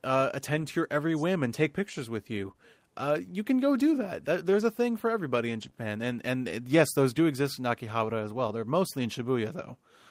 uh, attend to your every whim and take pictures with you. Uh, you can go do that. there's a thing for everybody in Japan, and and yes, those do exist in Akihabara as well. They're mostly in Shibuya though.